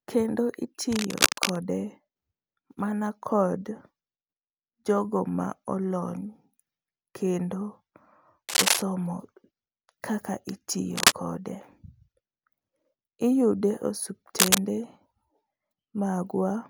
kendo itiyo kode mana kod jogo ma olony kendo osomo kaka itiyo kode, iyude osiptende magwa,